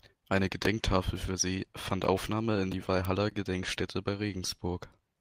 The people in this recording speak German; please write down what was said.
Eine Gedenktafel für sie fand Aufnahme in die Walhalla-Gedenkstätte bei Regensburg.